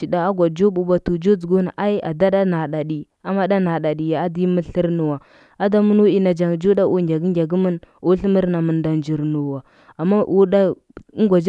shi ɗa a gwa ɗɚcho bwabwatungɚ cho dzugwa na adaɗa naɗati, amaɗa naɗati ya ada yi mɚr tlɚrnɚ wa ada mɚno i nachang o ɗa o ngyakɚngya kɚmɚn o tlɚmɚr namɚnda njir nɚu o a ɚngwa